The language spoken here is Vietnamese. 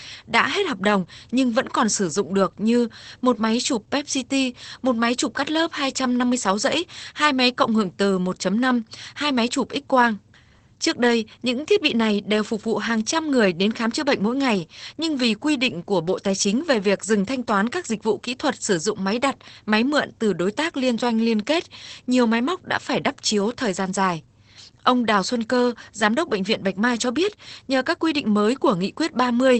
đã hết hợp đồng nhưng vẫn còn sử dụng được như một máy chụp PEP CT, một máy chụp cắt lớp 256 dãy, hai máy cộng hưởng từ 1.5, hai máy chụp X-quang Trước đây, những thiết bị này đều phục vụ hàng trăm người đến khám chữa bệnh mỗi ngày, nhưng vì quy định của Bộ Tài chính về việc dừng thanh toán các dịch vụ kỹ thuật sử dụng máy đặt, máy mượn từ đối tác liên doanh liên kết, nhiều máy móc đã phải đắp chiếu thời gian dài. Ông Đào Xuân Cơ, Giám đốc Bệnh viện Bạch Mai cho biết, nhờ các quy định mới của Nghị quyết 30,